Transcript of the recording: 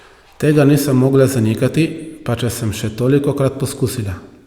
Tega nisem mogla zanikati, pa če sem še tolikokrat poskusila.